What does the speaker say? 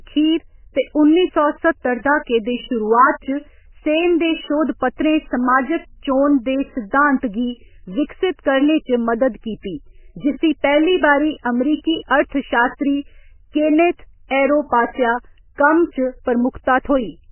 अखीर ते उन्नी सौ सत्तर द्हाके दी शुरुआत च सेन दे शोधपत्रें समाजिक चोन दे सिद्धांत गी विकसत करने च मदद कीती, जिस्सी पैह्‌ली बारी अमरीकी अर्थशास्त्री, केनेथ एरो पासेआ कम्म च प्रमुखता थ्होई।